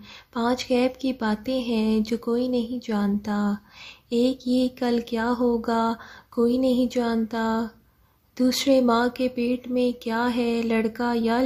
पांच गैब की बातें हैं जो कोई नहीं जानता एक ये कल क्या होगा कोई नहीं जानता दूसरे माँ के पेट में क्या है लड़का या